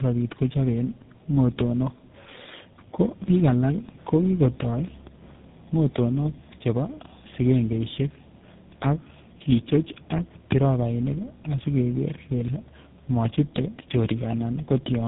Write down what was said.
asikobit kochoben ng'otonok ,ko biik alak ko kikotoi ng'otonok che bo sikengeisiek ak kichoch ak trobainik asikeker kele mochute chorik anan ii ko